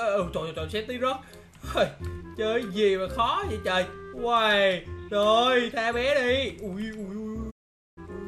ờ, trời trời sẽ tí rớt chơi gì mà khó vậy trời Uầy, wow. rồi tha bé đi ui ui